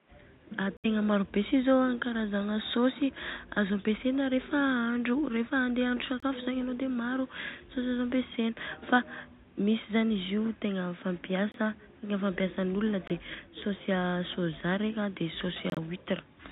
Tegna maro be si zô ankarazagna saosy azo ampesana rehefa ahandro, rehefa handeha ahandro sakafo zany anô saosy azo ampesana, fa misy zany izy tegna fampiaasa fampiasan'olona de saosy sôza reka de saosy huitre.